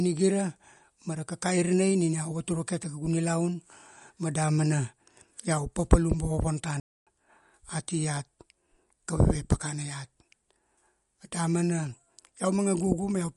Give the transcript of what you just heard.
ginigira, mara kakairanai nina iau vatur vake ta kaugu nilau, ma damana, iau papalum vovovon tana, ati iat, kaveve pakana iat. Ma damana, iau manga gugu ma iau